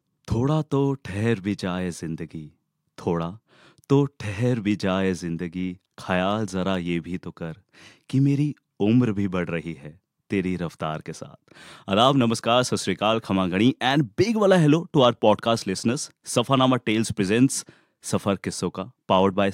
थोड़ा तो ठहर भी जाए जिंदगी थोड़ा तो ठहर भी जाए जिंदगी ख्याल ज़रा ये भी तो कर कि मेरी उम्र भी बढ़ रही है तेरी रफ्तार के साथ अदाब नमस्कार सत श्रीकाल खमागणी एंड बिग वाला hello to our podcast listeners Safarnama tales presents सफ़र किस्सों का पावर्ड बाय